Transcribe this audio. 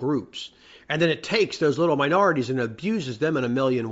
groups. And then it takes those little minorities and abuses them in a million